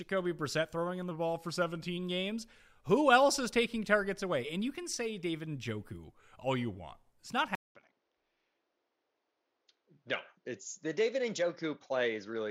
Jacoby Brissett throwing in the ball for 17 games, who else is taking targets away? And you can say David Njoku all you want. It's not happening. No, it's the David Njoku play is really